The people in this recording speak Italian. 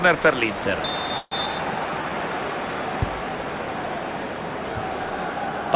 per l'Inter. Pallone